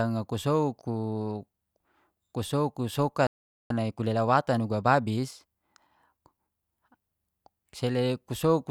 ku sow ku sow kusoka nai kulela watan nugu ababis. Sele kusow